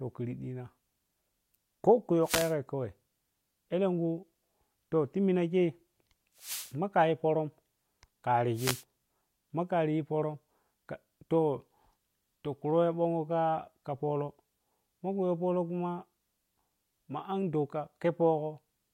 khuri ɗinan kho khoyo yagai kawai alenkhui to ti minagei makaru pərə kharigim makayi pərən kah to kuro ya ɓomo fa kha poloh ma muya poloh khuma ma am doka kheppeʒoh